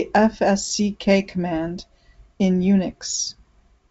fsck command in Unix.